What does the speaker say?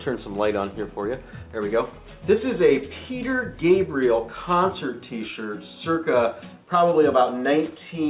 turn some light on here for you. There we go. This is a Peter Gabriel concert t-shirt, circa probably about 19,